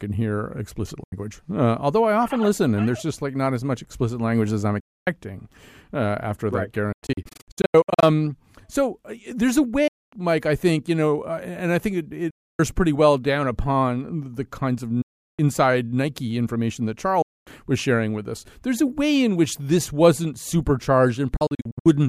can hear explicit language. Uh, although I often listen, and there's just like not as much explicit language as I'm expecting uh, after right. that guarantee. So. Um, so uh, there's a way, Mike. I think you know, uh, and I think it, it, bears pretty well down upon the kinds of n- inside Nike information that Charles was sharing with us. There's a way in which this wasn't supercharged and probably wouldn't